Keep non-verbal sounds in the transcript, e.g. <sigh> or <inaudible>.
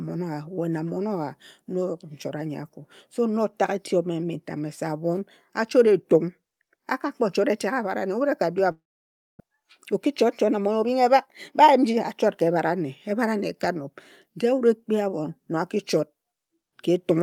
mmon owa, we na mmon owa <unintelligible> na oyug nchot anyi afo. So <unintelligible> na otag eti ejame nji n tae, me se abhon achot etung. A ka kpo chot etek abharane. Wut ekadu o ki chot nchot na mmon obhing ye bhag ba yen nji, ye achot ka ebharane, ebharane eka nob. De wut ekpi abhon nong aki chot ka etung